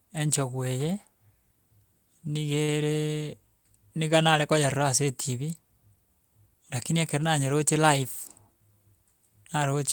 Enchogu eye, nigo ereee niga nayekoyerora ase etv rakini ekero nanyeroche life, naroche